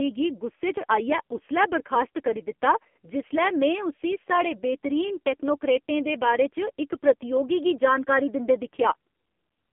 गी गुस्से च आइयै उसलै बर्खास्त करी दित्ता, जिसलै में उस्सी साढ़े बेहतरीन टैक्नोक्रेटें दे बारे च इक प्रतियोगी गी जानकारी दिंदे दिक्खेआ।